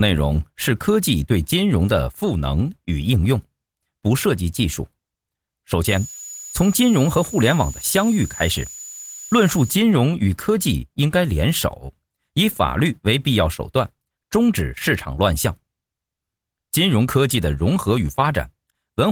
内容是科技对金融的赋能与应用，不涉及技术。首先，从金融和互联网的相遇开始，论述金融与科技应该联手，以法律为必要手段，终止市场乱象。金融科技的融合与发展，文